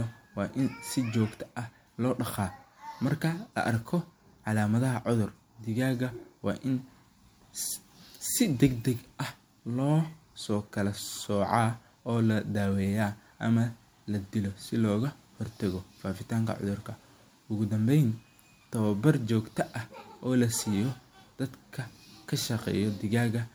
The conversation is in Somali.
waa in si jogto ah marka la arko lamadaha cudhur waa in si dag dag ah lo kala soca lo daweya ama ladilo, ugu danben tawa bar jogto ah in dadka kasha geyo digaga.